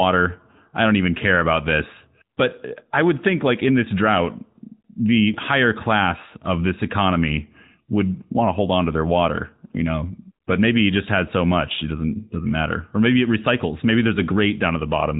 water. I don't even care about this. But I would think like in this drought, the higher class of this economy would want to hold on to their water, you know. But maybe he just has so much it doesn't doesn't matter. Or maybe it recycles. Maybe there's a grate down at the bottom